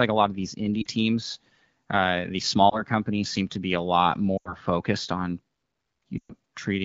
like a lot of these indie teams, uh, these smaller companies, seem to be a lot more focused on, you treating